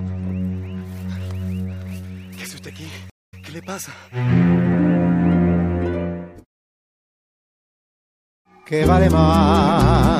Camilo. ¿Qué hace usted aquí? ¿Qué le pasa? ¿Qué vale más?